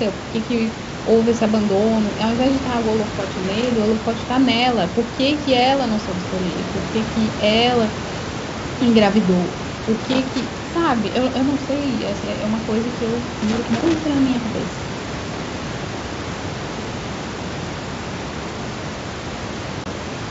Por que que houve esse abandono? Ao invés de estar o holofote nele, o holofote está nela. Por que que ela não soube escolher? Por que que ela engravidou? Por que que, sabe? Eu, eu não sei, assim, é uma coisa que eu juro que não entra na minha cabeça.